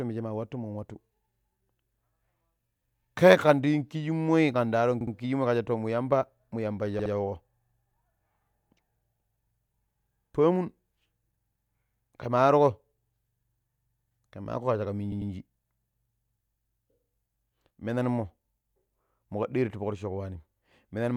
Minjeama wattu mommon wattu ke kandi yu kishimoi kan da harun kishimoi kasha to mu yamba mu yamba sauko. Paamun ka ma warko kama kakko ka minji, mennan mo mu kar deero ti fok rossogo wanim menan mo